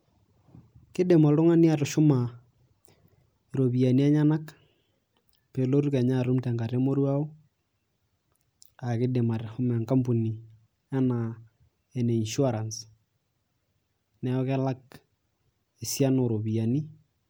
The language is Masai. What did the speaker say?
Kidimoltungani atushuma iropiyiani enyenak pelotu kenya atum tenkata emoruawo , naa kidim ashomo enkampuni anaa ene insurance niaku kelak esiana oropiyiani